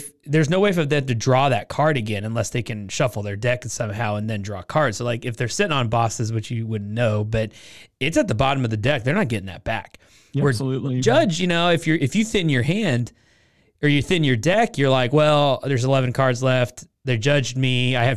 there's no way for them to draw that card again unless they can shuffle their deck somehow and then draw cards. So like if they're sitting on bosses, which you wouldn't know, but it's at the bottom of the deck, they're not getting that back. Yeah, absolutely. Judge, you know, if you're if you thin your hand, or you thin your deck, you're like, well, there's 11 cards left. They judged me. I have